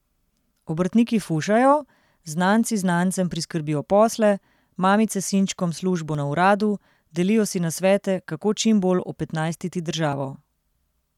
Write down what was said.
Obrtniki fušajo, znanci znancem priskrbijo posle, mamice sinčkom službo na uradu, delijo si nasvete, kako čim bolj opetnajstiti državo.